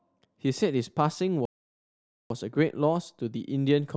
he said his passing was a great loss to the Indian